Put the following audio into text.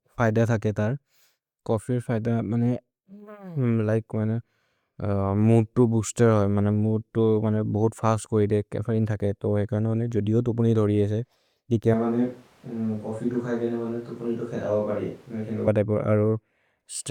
फय्द थके तर्, चोफ्फी फय्द मने मूद् तो बूस्तेर् होइ, मूद् तो बहुत् फस्त् कोहिदे चफ्फेइने थके तो होइ। कर्नो जोदि हो तोपने धरिये से, चोफ्फी तो खये केने तोपने तो खत हो परि,